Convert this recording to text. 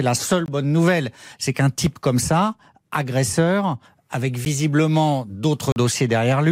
la seule bonne nouvelle. C'est qu'un type comme ça, agresseur, avec visiblement d'autres dossiers derrière